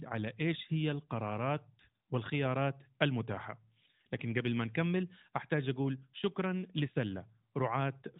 على ايش هي القرارات والخيارات المتاحه لكن قبل ما نكمل احتاج اقول شكرا لسله رعاة